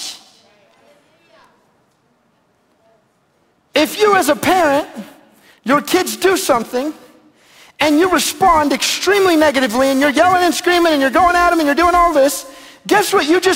If you as a parent, your kids do something and you respond extremely negatively and you're yelling and screaming and you're going at them and you're doing all this, guess what you just